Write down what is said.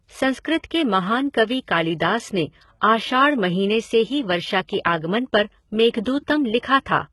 संस्कृत के महान कवि कालिदास ने आषाढ़ महीने से ही वर्षा के आगमन पर मेघदूतम् लिखा था।